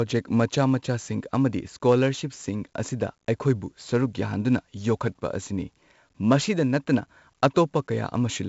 project ꯃꯆꯥ ꯃꯆꯥꯁꯤꯡ ꯑꯃꯗꯤ ꯁ꯭ꯀꯣꯂꯔꯁꯤꯞꯁꯤꯡ ꯑꯁꯤꯗ ꯑꯩꯈꯣꯏꯕꯨ ꯁꯔꯨꯛ ꯌꯥꯍꯟꯗꯨꯅ ꯌꯣꯛꯈꯠꯄ ꯑꯁꯤꯅꯤ ꯃꯁꯤꯗ ꯅꯠꯇꯅ ꯑꯇꯣꯞꯄ ꯀꯌꯥ ꯑꯃꯁꯨ